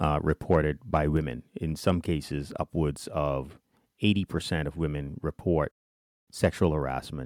uh, reported by women. In some cases, upwards of 80% of women report sexual harassment